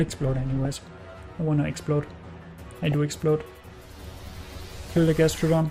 explode anyways. I wanna explode. I do explode. Kill the Gastrodon.